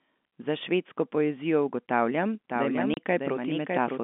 Za švedsko poezijo ugotavljam, da ima nekaj proti metafori.